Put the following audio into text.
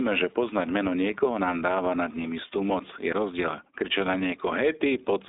že poznať meno niekoho nám dáva nad ním istú moc. Je rozdiel kričať na niekoho hety, poď